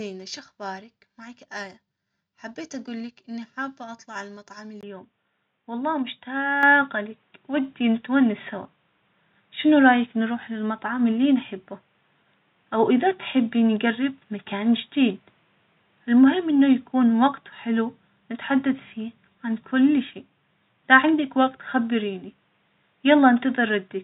زينة. شو أخبارك؟ معك آية؟ حبيت أجول لك إني حابة أطلع على المطعم اليوم والله مشتاقة لك ودي نتونس سوا، شنو رأيك نروح للمطعم اللي نحبه؟ أو إذا تحبين نجرب مكان جديد المهم أنه يكون وقت حلو نتحدث فيه عن كل شيء اذا عندك وقت خبريني انتظر ردك